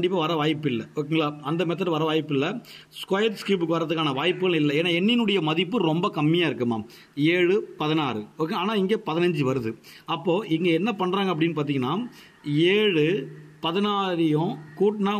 கண்டிப்பாக வர வாய்ப்பு இல்லை ஓகேங்களா அந்த மெத்தட் வர வாய்ப்பு இல்லை ஸ்கொயர் ஸ்கிரிப்புக்கு வரதுக்கான வாய்ப்புகள் இல்லை ஏன்னா எண்ணினுடைய மதிப்பு ரொம்ப கம்மியாக இருக்குமா ஏழு பதினாறு ஓகே ஆனால் இங்கே பதினஞ்சு வருது அப்போது இங்கே என்ன பண்ணுறாங்க அப்படின்னு பார்த்தீங்கன்னா ஏழு பதினாறையும் கூட்டினா